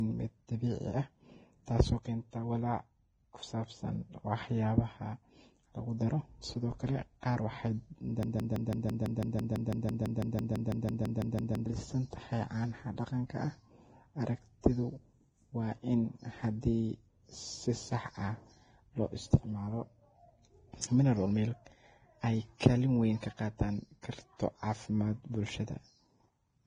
mid dabiici ah, taasoo keenta walaac ku saabsan waxyaabaha lagu daro. Sidoo kale, qaar waxay dareemaan qaalisan tahay caanaha dhaqanka ah. Aragtidaydu waa in haddii si sax ah loo isticmaalo, mineral milk ay kaalin weyn ka qaadan karto caafimaadka bulshada,